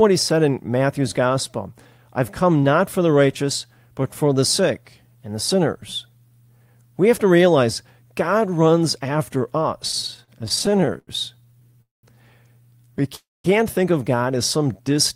what he said in Matthew's gospel I've come not for the righteous, but for the sick and the sinners. We have to realize God runs after us as sinners. We can't think of God as some distant